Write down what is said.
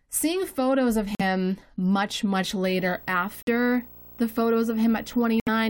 seeing photos of him much, much later after the photos of him at 29,